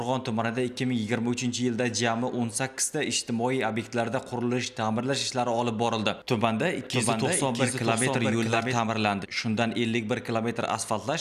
tumanida 2023 yilda jami 18 ta ijtimoiy obyektlarda qurilish ta'mirlash ishlari olib borildi tumanda 291 kilometr yo'llar ta'mirlandi shundan 51 kilometr asfaltlash